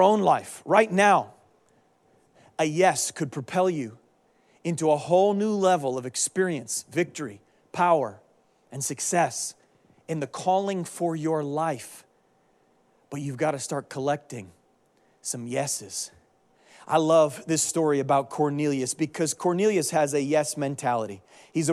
own life, right now, a yes could propel you into a whole new level of experience, victory, power, and success in the calling for your life. But you've got to start collecting some yeses. I love this story about Cornelius because Cornelius has a yes mentality. He's a